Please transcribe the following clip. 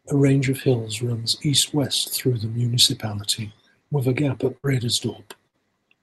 A range of hills runs east-west through the municipality with a gap at Bredasdorp.